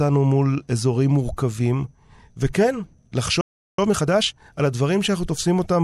אותנו מול אזורים מורכבים, וכן, לחשוב מחדש על הדברים שאנחנו תופסים אותם